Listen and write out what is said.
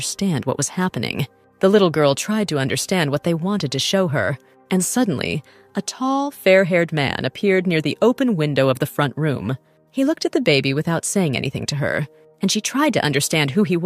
understand what was happening. The little girl tried to understand what they wanted to show her, and suddenly, a tall, fair haired man appeared near the open window of the front room. He looked at the baby without saying anything to her, and she tried to understand who he